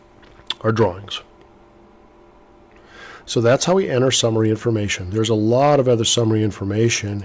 our drawings. So that's how we enter summary information. There's a lot of other summary information,